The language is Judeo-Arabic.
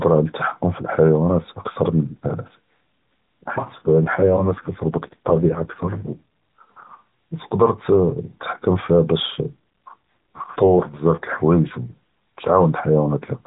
נִתְחַכֶּם פִּי אֶלְחַיוָאנַאת אַכְּתַ'ר, אֶלְחַיוָאנַאת כְּתִרְתְּבֶּט בִּאֶלְטַּבִּיעָה אַכְּתַ'ר, וּתְקְדֶר תְּתְחַכֶּם פִּיהָא בַּאש תְּטַוֵּר בְּזַאף דִּיָאל אֶלְחְוָואיִג' וּתְעָאוֶן אֶלְחַיוָאנַאת לִי